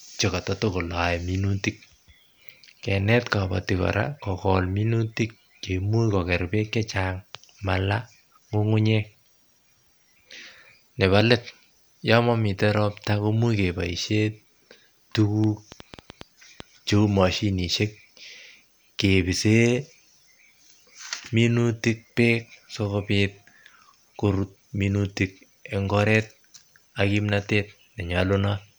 chekotoloe minutik kinet kabotik kora kokol minutik cheimuch koker beek chechang malaa nyung'unyek nebo let Yoon momi ropta komuch keboishen tuguk cheu moshinishek kebisen minutik beek sikopit korut minutik en oret ak kimnotet nenyolunot